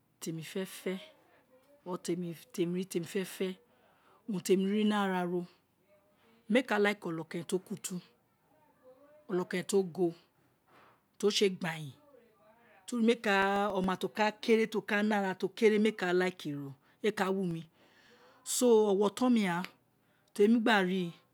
ti emi fe fe or te mi ri ti emi fefe urun ti emi ri ni ara mee ka like onokeren tio kutu ono keren ti o go tiose gboyin oma ti o ka kere ti oka ni ara, oma ti okere mee ka like ro, eē ka coun mi so owa oton mi ghan ti emi gba rii,